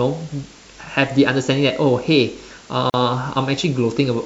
know have the understanding like oh hey uh I'm actually gloating over